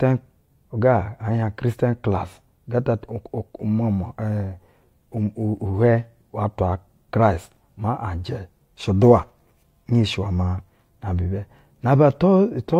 uga ɛɛ hieŋ kristen klas ugɛtɛ aa umwamwa en uu, uhwɛ wa atwa kraist maa anjɛ shɛduwa. Nhenshi iwɛ maa na aba ibɛ- na aba twoz-